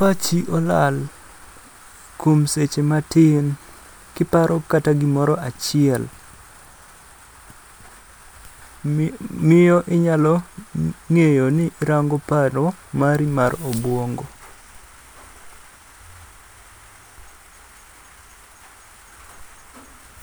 pachi olal, kuom seche matin, kiparo kata gimoro achiel, miyo inyalo ng'eyo ni irango paro mari mar obuongo.